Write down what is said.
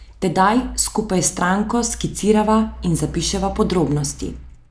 Tedaj skupaj s stranko skicirava in zapiševa podrobnosti ...